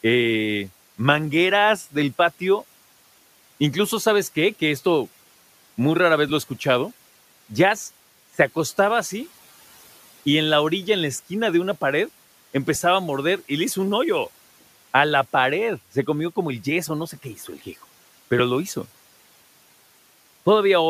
eh, mangueras del patio. Incluso, ¿sabes qué? Que esto muy rara vez lo he escuchado. Jazz se acostaba así y en la orilla, en la esquina de una pared, empezaba a morder y le hizo un hoyo a la pared. Se comió como el yeso, no sé qué hizo el hijo, pero lo hizo. Todavía